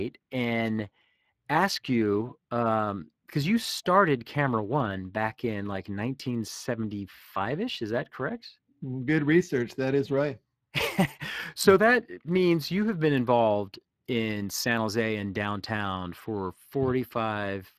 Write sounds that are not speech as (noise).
and ask you um, because you started Camera One back in like 1975 ish. Is that correct? Mm, good research. That is right. (laughs) so that means you have been involved in San Jose and downtown for 45